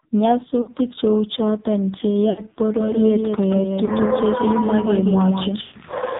Nyasutik cheuchoto cheyaei bororiet koyai tuguuk chekimakibwotchin